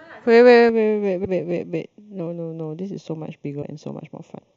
wait wait wait wait wait wait no no no this is so much bigger and so much more fun